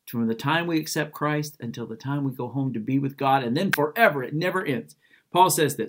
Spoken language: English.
from the time we accept Christ until the time we go home to be with God, and then forever. It never ends. Paul says this.